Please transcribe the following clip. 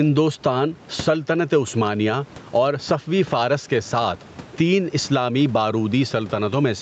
ہندوستان سلطنت عثمانیہ اور صفوی فارس کے ساتھ تین اسلامی بارودی سلطنتوں میں